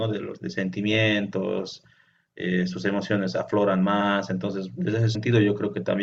¿no? de los de sentimientos, eh, sus emociones afloran más, entonces desde ese sentido yo creo que también